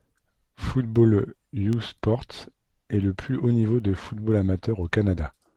Football U Sports est le plus haut niveau du football amateur au Canada.